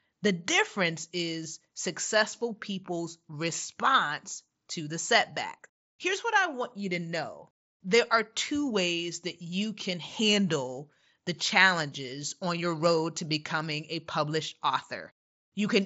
The difference is successful people's response to the setback. Here's what I want you to know there are two ways that you can handle the challenges on your road to becoming a published author. You can